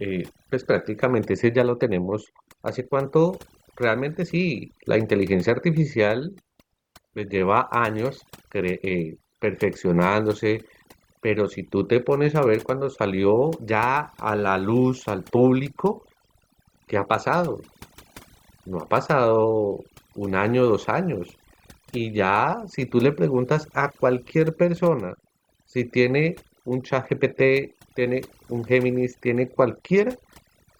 eh, pues prácticamente ese ya lo tenemos. ¿Hace cuánto? Realmente sí, la inteligencia artificial pues, lleva años cre- eh, perfeccionándose Pero si tú te pones a ver cuando salió ya a la luz, al público, ¿qué ha pasado? No ha pasado un año, dos años. Y ya, si tú le preguntas a cualquier persona, si tiene un ChatGPT, tiene un Géminis, tiene cualquiera,